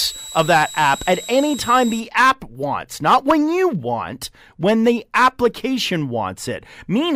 of that app at any time the app wants, not when you want, when the application wants it. Meaning